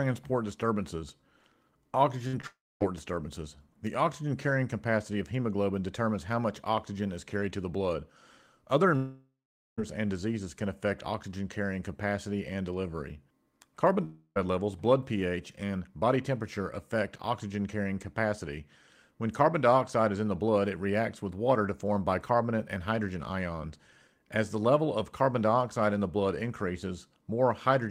transport disturbances, oxygen transport disturbances. The oxygen carrying capacity of hemoglobin determines how much oxygen is carried to the blood. Other and diseases can affect oxygen carrying capacity and delivery. Carbon levels, blood pH, and body temperature affect oxygen carrying capacity. When carbon dioxide is in the blood, it reacts with water to form bicarbonate and hydrogen ions. As the level of carbon dioxide in the blood increases, more hydrogen